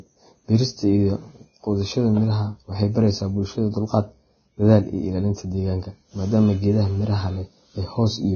Beerista iyo quudashada miraha waxay baraysaa bulshada dulqaad, dadaal iyo ilaalinta deegaanka, maadaama geedaha miraha leh ay hoos iyo